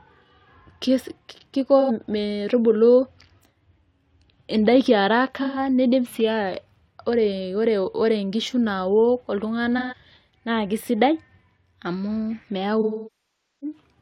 keiko metubuli indaiki araka, neidip sii ore inkishu naaok o iltung'ana naake sidai, amu meyau